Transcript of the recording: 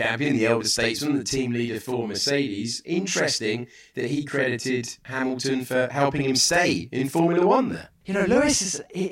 champion, the elder statesman, the team leader for Mercedes. Interesting that he credited Hamilton for helping him stay in Formula One there. You know, Lewis is he's